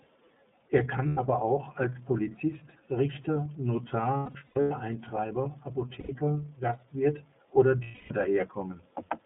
Er kann aber auch als Polizist, Richter, Notar, Steuereintreiber, Apotheker, Gastwirt oder daherkommen.